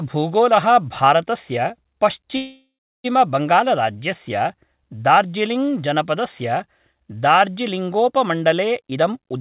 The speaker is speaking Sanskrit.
भारतस्य पश्चिमबङ्गालराज्यस्य दार्जिलिङ्ग्जनपदस्य दार्जिलिङ्गोपमण्डले इदम्